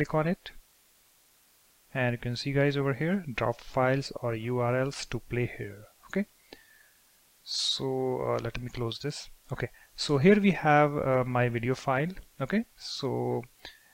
click on it and you can see guys over here drop files or urls to play here so uh, let me close this okay so here we have uh, my video file okay so